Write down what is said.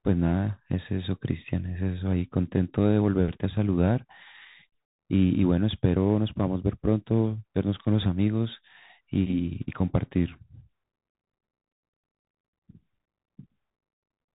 pues nada, es eso, Cristian, es eso ahí. Contento de volverte a saludar y, y bueno, espero nos podamos ver pronto, vernos con los amigos y, y compartir.